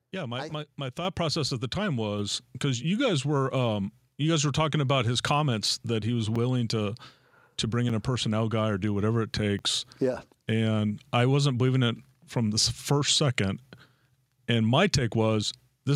Yeah, my, I, my, my thought process at the time was because you guys were um, you guys were talking about his comments that he was willing to to bring in a personnel guy or do whatever it takes. Yeah, and I wasn't believing it from the first second. And my take was this